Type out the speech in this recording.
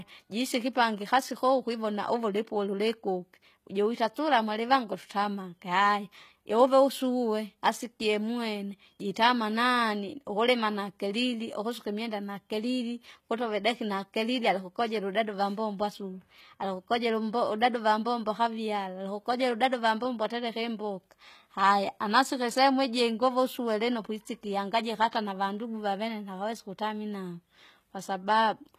jise ikipangai kasikoku ukwivona uvulipuli ulukuki, ujuwita tsura mulivangusu tutamake haya! iuve usuguwe hasa ikiemwene, jitama naani, ukulima nakilili ukusuka imwenda nakilili kutu uvideki nakilili alikukojera udada uvambombo asume. Alikukojera umbo- udada uvambombo kaviala, lukojera udada uvambombo atereka imbuka, haya anasike isehemu ijingi uvusuwe lino puisikia ngajikata navandugu vavene nakawesa ukutamina, kwasababu.